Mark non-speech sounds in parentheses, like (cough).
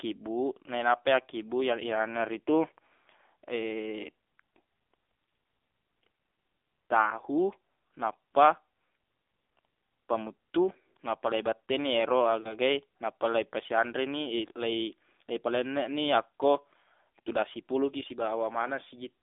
yakkibbuq nainappa yakkibbuq yanaritu (hesitation) tahu nappa pamuttu nappa leibette ni yero agaga e nappa leipasianre ni lei- leipalenneq ni yakko tudang sipulung kiq sibawa maneng sijing